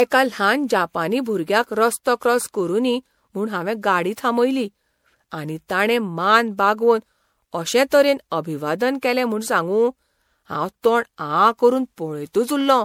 एका ल्हान जापानी भुरग्याक रस्तो क्रॉस करुनी म्हूण हांवें गाडी थांबयली, आनी ताणे मान बागोवन अशें तरेन अभिवादन केलें म्हूण सांगू, हांव तोंड आं करून पळयतच उल्लों.